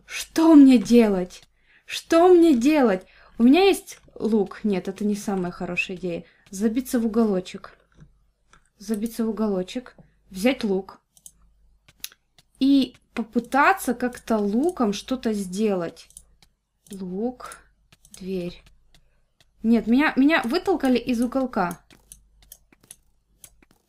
Что мне делать? Что мне делать? У меня есть лук. Нет, это не самая хорошая идея. Забиться в уголочек. Забиться в уголочек. Взять лук. И попытаться как-то луком что-то сделать. Лук. Дверь. Нет, меня, меня вытолкали из уголка.